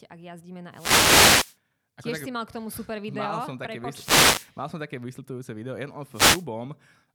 ak jazdíme na elektrínu? Ako Tiež tak, si mal k tomu super video, mal som také počty. Vysl, mal som také vysvetľujúce video. Jen v hrubom,